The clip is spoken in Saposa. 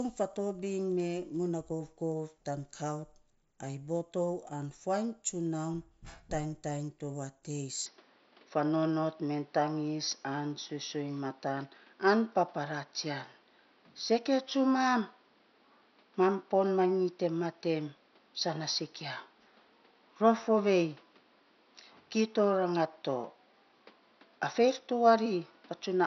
rato, ka minon guei te paporos naa ata. Kito sofsof ton fafatouf tan method is talatala tagein na fokat iny fatok, ya fakats to na fan saposa. Kito tsue tona kaa puai nyo ma tabin fan tsiau. Nyo te ruak a fo tsunaun iny fan, nyo te fatsuts rarin fatouf metogis. Jio, ruak busen na sitima kariki, ya jias busen, naa mito. Sitima atang soroken a tou nusang karepo, ana kakaa, nongoiny raro a taa saposa, vegiau fan ror, ana koman ya mau ovei nato poo, a vainy tsonyo to ari, kito rangats to na vainy. E botou te kain non? Ri tsue of towa, eyei, ataa saposa te bibinun tana sitima, fa nonot miya men susuiny matan an paparaa tsian, kito af peto, tan buts, ri sua mito fan,